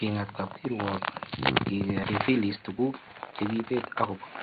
King'at kapkirwok kigeranji Philis tugug che kiibet akobo